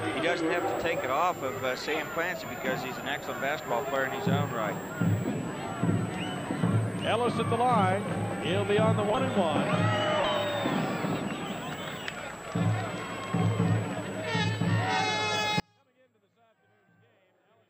he doesn't have to take it off of uh, Sam Clancy because he's an excellent basketball player in his own right. Ellis at the line. He'll be on the one and one.